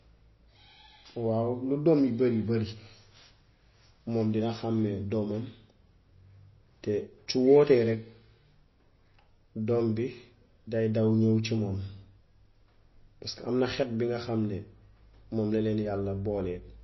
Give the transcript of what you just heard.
Waaw lu doom bëri bëri, moom dina xàmmee doomom, te su wootee rekk, doom bi day daw ñów ci moom paski am na xet bi nga xam ni moom la leen yàlla boolee.